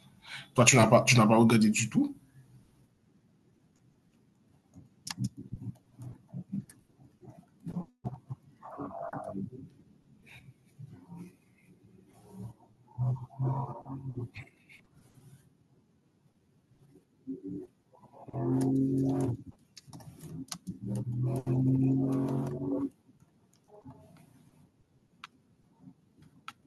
Toi, tu n'as pas, tu n'as pas regardé du tout.